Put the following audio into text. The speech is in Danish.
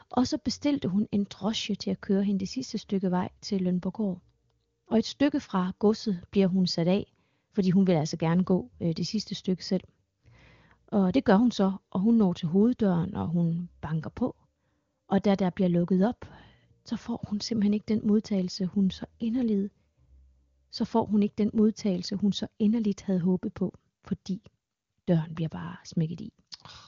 og så bestilte hun en drosje til at køre hende det sidste stykke vej til Lønborgård. Og et stykke fra godset bliver hun sat af, fordi hun vil altså gerne gå øh, det sidste stykke selv. Og det gør hun så, og hun når til hoveddøren, og hun banker på. Og da der bliver lukket op, så får hun simpelthen ikke den modtagelse, hun så inderligt så får hun ikke den modtagelse, hun så inderligt havde håbet på, fordi døren bliver bare smækket i. Oh.